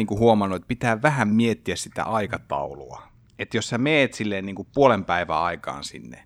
niin huomannut, että pitää vähän miettiä sitä aikataulua että jos sä meet silleen niin kuin puolen päivän aikaan sinne,